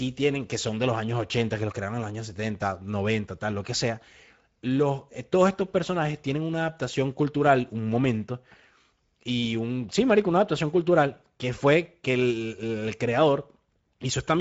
tienen, que son de los años 80, que los crearon en los años 70, 90, tal, lo que sea, los, eh, todos estos personajes tienen una adaptación cultural, un momento, y un, sí, marico, una adaptación cultural que fue que el creador hizo esta